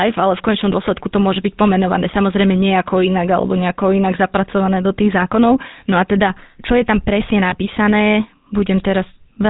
Life, ale v konečnom dôsledku to môže byť pomenované samozrejme nejako inak alebo nejako inak zapracované do tých zákonov. No a teda, čo je tam presne napísané, budem teraz